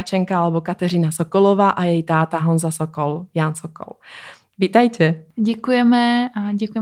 Kačenka alebo Kateřina Sokolová a její táta Honza Sokol, Jan Sokol. Vítajte. Děkujeme a děkujeme